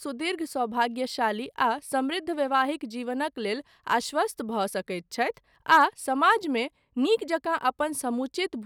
सुदीर्घ, सौभाग्यशाली आ समृद्ध वैवाहिक जीवनक लेल आश्वस्त भऽ सकैत छथि आ समाजमे नीक जकाँ अपन समुचित